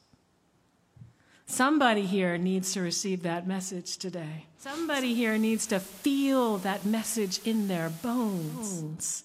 Somebody here needs to receive that message today. Somebody here needs to feel that message in their bones.